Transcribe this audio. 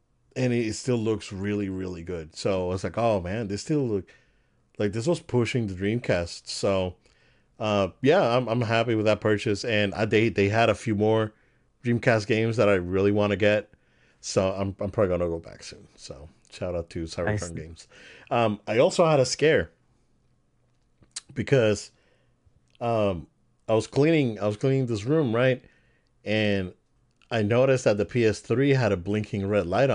and it still looks really really good. So I was like, "Oh man, this still look like this was pushing the Dreamcast." So uh yeah, I'm I'm happy with that purchase and I, they they had a few more Dreamcast games that I really want to get. So I'm, I'm probably gonna go back soon. So shout out to Cybertron Games. Um, I also had a scare because um I was cleaning I was cleaning this room, right? And I noticed that the PS3 had a blinking red light